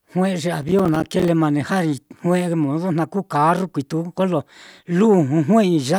Jue'e ye avion naá kile manejar jue'ei, modo na kuu carro kuui tuku kolo luju jue'ei,